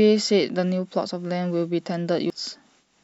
A V A said the new plots of land will be tendered methods